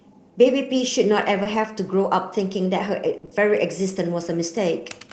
baby P should not ever have to grow up thinking that her very existence was a mistake